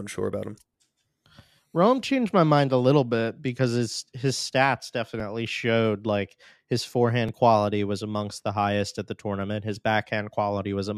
unsure about him? Rome changed my mind a little bit because his his stats definitely showed like his forehand quality was amongst the highest at the tournament. His backhand quality was